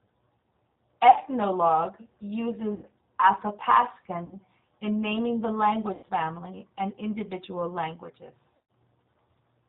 "Ethnologue" uses "Athapaskan" in naming the language family and individual languages.